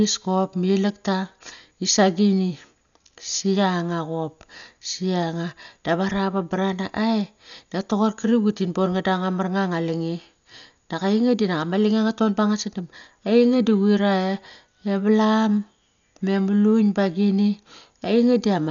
is kop ma ilakta isa gini, si yanga qop si yanga. Dap ara vam barana ai nak toqon gri quir tinbon ngan danga mar nga, nga lange. Dak ainge dinak ama lange ngadon banganasdam, einge da quir e valam, me mlun bagini einge diama